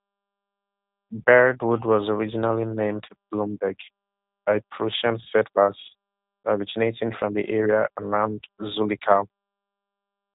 Birdwood was originally named Blumberg, by Prussian settlers originating from the area around Zullichau.